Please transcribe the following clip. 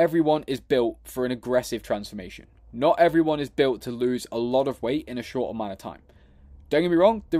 everyone is built for an aggressive transformation. Not everyone is built to lose a lot of weight in a short amount of time. Don't get me wrong, there